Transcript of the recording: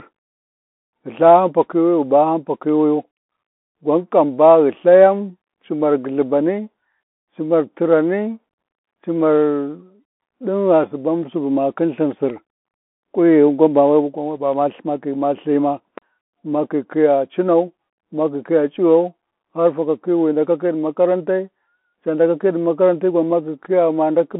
ghi bayan fakhiwuyu, gwan kaan ba ghi Lthayan cimar gyullhubani, cimar tirani, cimar ɗingha Subam Subu ma khin Lthin Sir, ƙwiyighin kwan gan weba ma Lthima, ma khi khiya cinau, makhi khiya c’ighau, har fakakhi, fi windakakhi ɗi makaratai ca ndakakhi ɗi makaranti gwan makhi khiya ma ndakhi